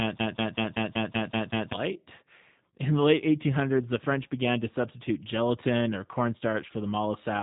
delight. In the late 1800s, the French began to substitute gelatin or cornstarch for the mallow sap,